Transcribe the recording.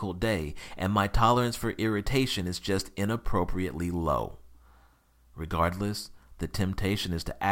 day and my tolerance for irritation is just inappropriately low. Regardless, the temptation is to